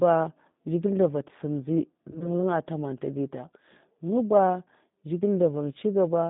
ba zhigilè ntè nvad sim nzyi man lèng lènga ntè man ntè gita nga ba zhigilè ntè nvang ncigaba